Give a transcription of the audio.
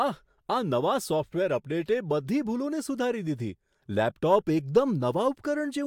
વાહ, આ નવા સોફ્ટવેર અપડેટે બધી ભૂલોને સુધારી દીધી. લેપટોપ એકદમ નવા ઉપકરણ જેવું